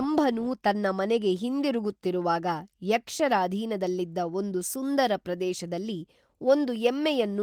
ರಂಭನು ತನ್ನ ಮನೆಗೆ ಹಿಂದಿರುಗುತ್ತಿರುವಾಗ ಯಕ್ಷರ ಅಧೀನದಲ್ಲಿದ್ದ ಒಂದು ಸುಂದರ ಪ್ರದೇಶದಲ್ಲಿ ಒಂದು ಎಮ್ಮೆಯನ್ನು